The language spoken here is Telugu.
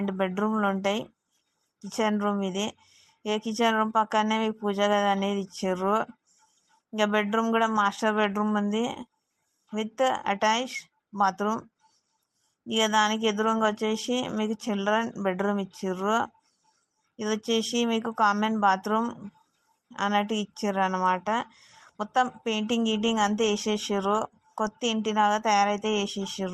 రెండు బెడ్రూమ్లు ఉంటాయి కిచెన్ రూమ్ ఇది ఇక కిచెన్ రూమ్ పక్కనే మీకు పూజ గది అనేది ఇచ్చారు ఇక బెడ్రూమ్ కూడా మాస్టర్ బెడ్రూమ్ ఉంది విత్ అటాచ్ బాత్రూమ్ ఇక దానికి ఎదురుగా వచ్చేసి మీకు చిల్డ్రన్ బెడ్రూమ్ ఇచ్చారు ఇది వచ్చేసి మీకు కామన్ బాత్రూమ్ అన్నట్టు ఇచ్చారు అనమాట మొత్తం పెయింటింగ్ గీటింగ్ అంతా వేసేసారు కొత్త ఇంటిలాగా తయారైతే వేసేసారు